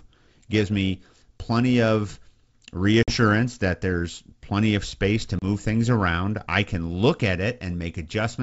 gives me plenty of reassurance that there's plenty of space to move things around. I can look at it and make adjustments.